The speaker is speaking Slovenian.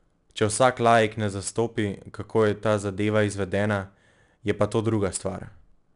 Če vsak laik ne zastopi, kako je ta zadeva izvedena, je pa to druga stvar.